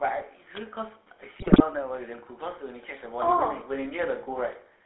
but I is it cause I see a lot of net baller they damn cool cause when they catch the ball they when they when they near the goal right